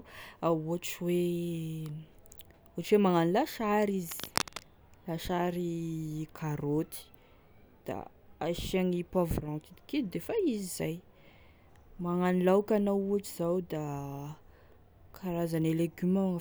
ah ohatry hoe ohatry hoe magnano lasary izy, lasary karoty, da asiagny poivron kidikidy defa izy zay, magnano laoky anao ohatry zao da magnano karazane legiome avao